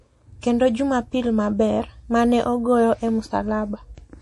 Kendo Jumapil Maber (mane ogoye e musalaba).